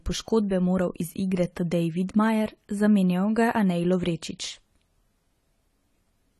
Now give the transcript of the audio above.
poškodbe moral iz igre Tadej Vidmajer, zamenjal ga je Anej Lovrečič.